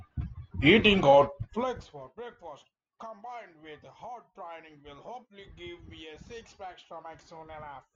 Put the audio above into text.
Eating oat flakes for breakfast combined with hard training will hopefully give me a six-pack stomach soon enough.